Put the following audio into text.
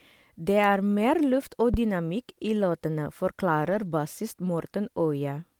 Det er mer luft og dynamikk i låtene, forklarer bassist Morten Øya.